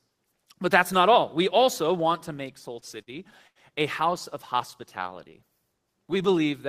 But that's not all. We also want to make Soul City a house of hospitality. We believe